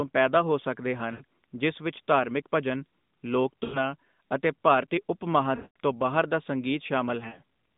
ਪੈਦਾ ਹੋ ਸਕਦੇ ਹਨ, ਜਿਸ ਵਿੱਚ ਧਾਰਮਿਕ ਭਜਨ, ਲੋਕ ਧੁਨਾਂ ਅਤੇ ਭਾਰਤੀ ਉਪ ਮਹਾਂਦੀਪ ਤੋਂ ਬਾਹਰ ਦਾ ਸੰਗੀਤ ਸ਼ਾਮਲ ਹੈ।